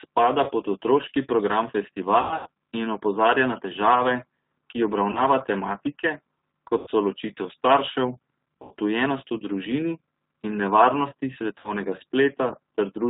spada pod otroški program festivala in opozarja na težave, ki obravnava tematike, kot so ločitev staršev, odtujenost v družini in nevarnosti svetovnega spleta ter